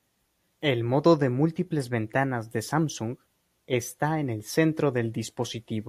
El modo de múltiples ventanas de Samsung está en el centro del dispositivo.